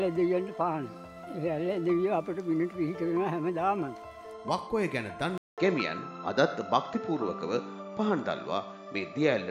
දෙවියන්ට පාන. ඇල්ල දෙවියෝ අපට මිනිට පිහිට වෙනවා හැමදාමත්. වක්කොය ගැන දන්නා ගැමියන් අදත් භක්තිපූර්වකව පහන් දල්වා මේ දියඇල්ලට